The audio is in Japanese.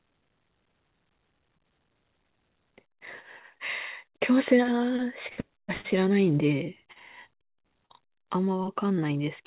京セラしか知らないんで、あんまわかんないんです